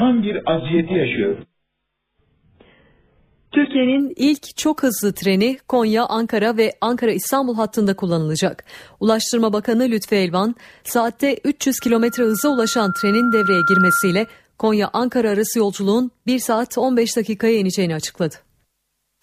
tam bir acziyeti yaşıyor. Türkiye'nin ilk çok hızlı treni Konya, Ankara ve Ankara İstanbul hattında kullanılacak. Ulaştırma Bakanı Lütfi Elvan, saatte 300 kilometre hıza ulaşan trenin devreye girmesiyle Konya-Ankara arası yolculuğun 1 saat 15 dakikaya ineceğini açıkladı.